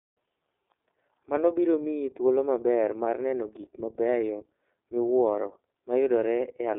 Mano biro miyi thuolo maber mar neno gik mabeyo miwuoro ma yudore e